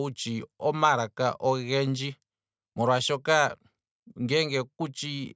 wutshi omalaka ogendji, molwaashoka ngeenge kutshi